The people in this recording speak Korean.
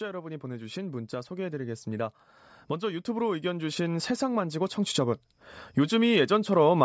여러분이 보내주신 문자 소개해드리겠습니다. 먼저 유튜브로 의견 주신 세상 만지고 청취자분. 요즘이 예전처럼